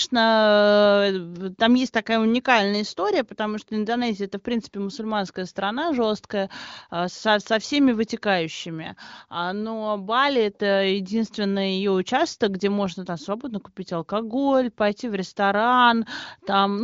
конечно, э, там есть такая уникальная история, потому что Индонезия — это, в принципе, мусульманская страна жесткая, а, со, со всеми вытекающими. А, но Бали — это единственный ее участок, где можно там свободно купить алкоголь, пойти в ресторан, ресторан, там,